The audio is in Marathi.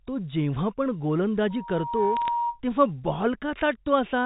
तो जेव्हा पण गोलंदाजी करतो तेव्हा बॉल का चाटतो असा?